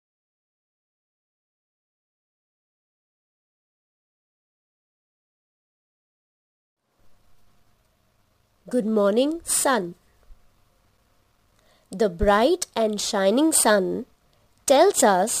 Good morning, sun. The bright and shining sun tells us